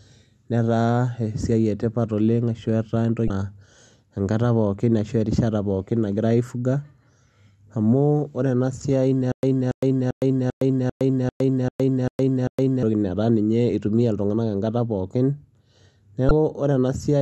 netaa esiai etipat oleng, ashu etaa entoki enkata pookin ashu erishata pookin nagira aigunga. Amu wore enasiai entoki nataa ninye itumia iltunganak enkata pookin. Niaku wore enasiai